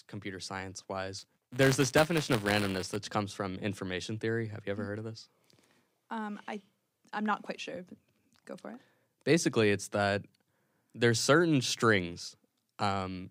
computer science wise. There's this definition of randomness that comes from information theory. Have you ever mm-hmm. heard of this? Um, I, I'm not quite sure, but go for it. Basically, it's that there's certain strings. Um,